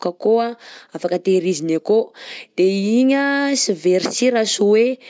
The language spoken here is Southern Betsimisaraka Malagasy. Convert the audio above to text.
akao, afaka tehiriziny akao, de igny tsy very sy raha tsy hoe